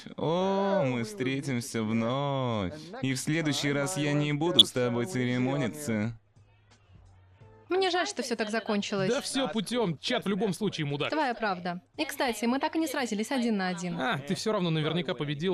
О, мы встретимся вновь. И в следующий раз я не буду с тобой церемониться. Мне жаль, что все так закончилось. Да все путем. Чат в любом случае мудак. Твоя правда. И, кстати, мы так и не сразились один на один. А, ты все равно наверняка победила